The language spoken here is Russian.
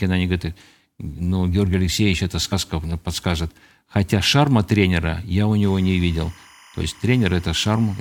Они говорят, ну, Георгий Алексеевич, это сказка подскажет. Хотя шарма тренера я у него не видел. То есть тренер – это шарм,